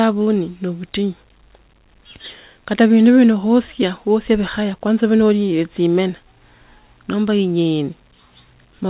savuni novutinyu kata vindu vino khwosia. khwosia vikhaya kwanza ovee nolilire tsimena nomba yinyeni ne